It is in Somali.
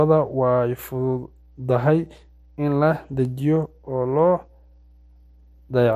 way fududahay in la dejiyo oo la